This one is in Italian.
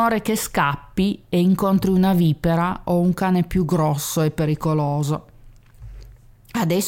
che scappi e incontri una vipera o un cane più grosso e pericoloso. Adesso